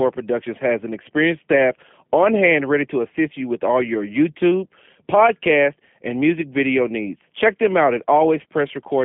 Productions has an experienced staff on hand ready to assist you with all your YouTube, podcast, and music video needs. Check them out at alwayspressrecord.com.